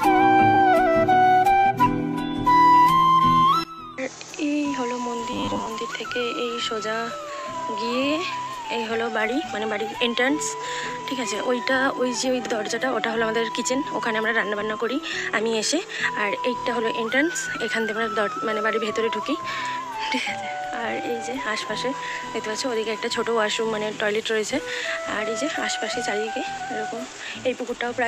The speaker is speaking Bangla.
এই হলো মন্দির মন্দির থেকে এই সোজা গিয়ে এই হলো বাড়ি মানে বাড়ির এন্ট্রান্স ঠিক আছে ওইটা ওই যে ওই দরজাটা ওটা হলো আমাদের কিচেন ওখানে আমরা রান্নাবান্না করি আমি এসে আর এইটা হলো এন্ট্রান্স এখান থেকে আমরা মানে বাড়ির ভেতরে ঢুকি ঠিক আছে আর এই যে আশপাশে দেখতে পাচ্ছি ওদিকে একটা ছোট ওয়াশরুম মানে টয়লেট রয়েছে আর এই যে আশপাশে চারিদিকে এরকম এই পুকুরটাও প্রায়